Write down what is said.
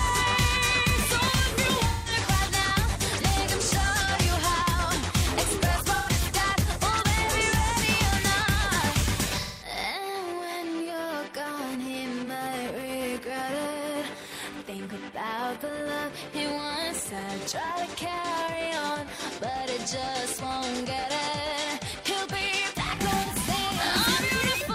think about the love he wants. I try to carry on, but it just won't get it.